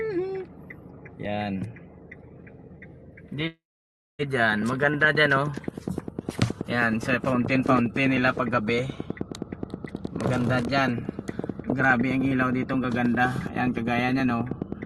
Yan. Dito diyan, maganda diyan oh. Yan, sa fountain-fountain nila pag gabi. Maganda diyan. Grabe ang ilaw dito, ang gaganda. Ayan, kagaya niyan oh.